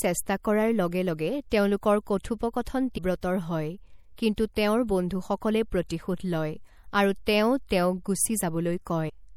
চেষ্টা কৰাৰ লগে লগে তেওঁলোকৰ কথোপকথন তীব্ৰতৰ হয়, কিন্তু তেওঁৰ বন্ধুসকলে প্ৰতিশোধ লয়, আৰু তেওঁ তেওঁক গুচি যাবলৈ কয়।